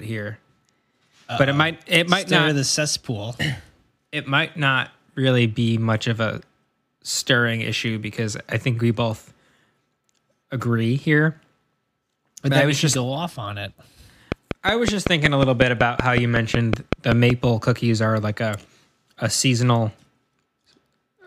here. Uh-oh. But it might it might stir not the cesspool. It might not really be much of a stirring issue because I think we both agree here. But, but I was just go off on it. I was just thinking a little bit about how you mentioned the maple cookies are like a a seasonal